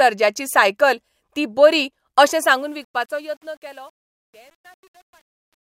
दर्ज्याची सायकल ती बरी अशें सांगून विकपाचो यत्न केलो तेन्ना तिडक मारील्ली म्हाका